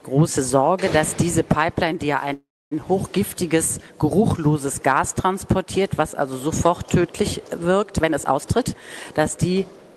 große Sorge, dass diese Pipeline, die ja ein hochgiftiges, geruchloses Gas transportiert, was also sofort tödlich wirkt, wenn es austritt, dass die